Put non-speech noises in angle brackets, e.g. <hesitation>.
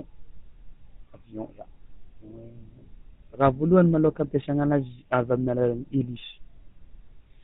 avion ya avion <hesitation> raha voalohany malôhaka ampiasaigna anazy izy avy amin'ny alalan'ny helisy